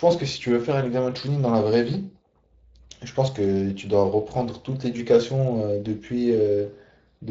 pense que si tu veux faire un examen de Chunin dans la vraie vie, je pense que tu dois reprendre toute l'éducation euh, depuis, euh,